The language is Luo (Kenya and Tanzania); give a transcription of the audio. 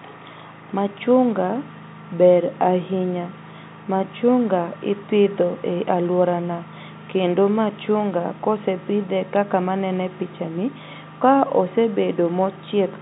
Machunga ber ahinya. Machunga ipidho e aluorana kendo machunga kosepidhe kaka manene pichani ka osebedo mochiek